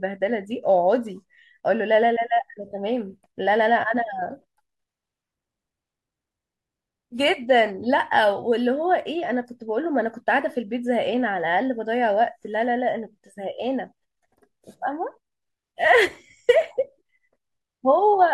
البهدله دي اقعدي اقول له لا لا لا لا انا تمام لا لا لا انا جدا لا واللي هو ايه انا كنت بقول له ما انا كنت قاعده في البيت زهقانه على الاقل بضيع وقت لا لا لا انا كنت زهقانه فاهمه هو